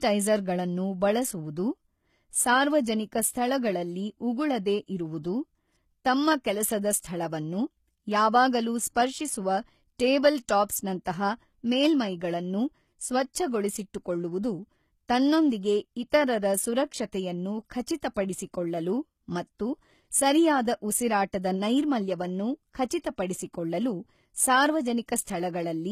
ಸ್ಯಾನಿಟೈಜರ್ಗಳನ್ನು ಬಳಸುವುದು, ಸಾರ್ವಜನಿಕ ಸ್ಥಳಗಳಲ್ಲಿ ಉಗುಳದೇ ಇರುವುದು ತಮ್ಮ ಕೆಲಸದ ಸ್ಥಳವನ್ನು, ಯಾವಾಗಲೂ ಸ್ಪರ್ಶಿಸುವ ಟೇಬಲ್ ಟಾಪ್ಸ್ನಂತಹ ಮೇಲ್ಮೈಗಳನ್ನು ಸ್ಚಚ್ಛಗೊಳಿಸಿಟ್ಟುಕೊಳ್ಳುವುದು ತನ್ನೊಂದಿಗೆ ಇತರರ ಸುರಕ್ಷತೆಯನ್ನು ಖಚಿತಪಡಿಸಿಕೊಳ್ಳಲು ಮತ್ತು ಸರಿಯಾದ ಉಸಿರಾಟದ ನೈರ್ಮಲ್ಯವನ್ನು ಖಚಿತಪಡಿಸಿಕೊಳ್ಳಲು ಸಾರ್ವಜನಿಕ ಸ್ಥಳಗಳಲ್ಲಿ